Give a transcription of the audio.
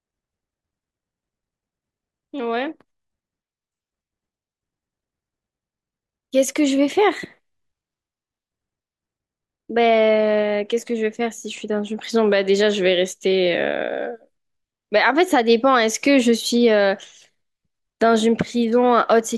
ouais. Qu'est-ce que je vais faire? Ben, qu'est-ce que je vais faire si je suis dans une prison? Ben, déjà, je vais rester. euh, Ben, en fait, ça dépend. Est-ce que je suis euh, dans une prison à haute